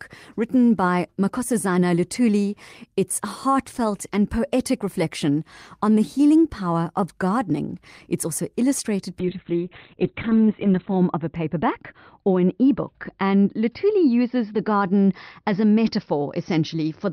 written by Makhosazane Luthuli. It's a heartfelt and poetic reflection on the healing power of gardening. It's also illustrated beautifully. It comes in the form of a paperback or an ebook, and Luthuli uses the garden as a metaphor essentially for